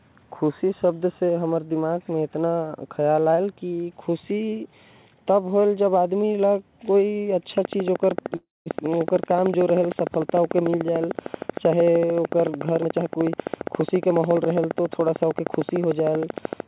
ख़ुशी शब्द से हमर दिमाग में इतना ख्याल आएल की ख़ुशी तब होएल। जब आदमी के सफलता मिल जाएल अच्छा काम हो जाएल चाहे। घर में अच्छा काम हो जाये अच्छा घटना